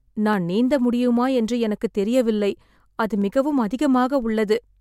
நான் நீந்த முடியுமா என்று எனக்குத் தெரியவில்லை, அது மிகவும் அதிகமாக உள்ளது.